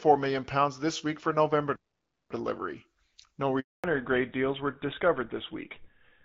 million pounds this week for November delivery. No refinery grade deals were discovered this week.